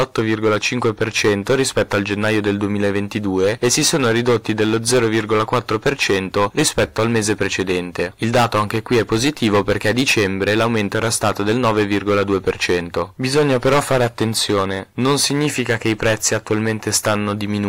dell'8,5% rispetto al gennaio del 2022 e si sono ridotti dello 0,4% rispetto al mese precedente. Il dato anche qui è positivo perché a dicembre l'aumento era stato del 9,2%. Bisogna però fare attenzione, non significa che i prezzi attualmente stanno